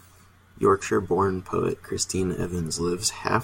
Yorkshire born poet Christine Evans lives half